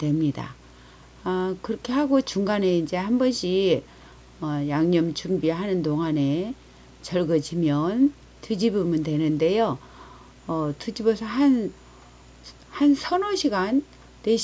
됩니다. 아, 그렇게 하고 중간에 이제 한 번씩 어, 양념 준비하는 동안에 절거지면 뒤집으면 되는데요. 어, 뒤집어서 한, 한 서너 시간, 네